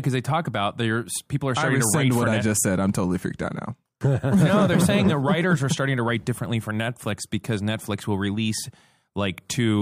because they talk about their people are starting I to wait what I just said. I'm totally freaked out now. no, they're saying that writers are starting to write differently for Netflix because Netflix will release like to